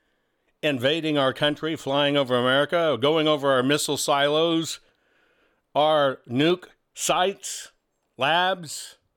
invading our country, flying over America, going over our missile silos, our nuke sites, labs,